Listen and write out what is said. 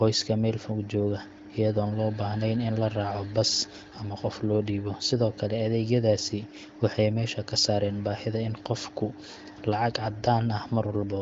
qoys Mel fog jogoo ayadon loo bahnen in laa raaco bas ama qof loo dhiibo, sidokale adeegyadaasi waxay mesha kasaaren bahida in qofku lacag cadaan ah Mar walbo uu